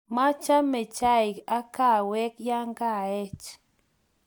machame chaik ak kahawek ya kaech